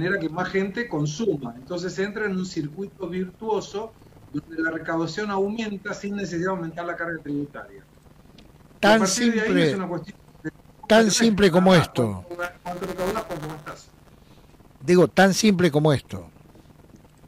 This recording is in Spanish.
genera que más gente consuma. Entonces entra en un circuito virtuoso donde la recaudación aumenta sin necesidad de aumentar la carga tributaria. Tan simple, tan simple como esto. ¿Cuánto recaudas, cuánto gastas? Digo, tan simple como esto.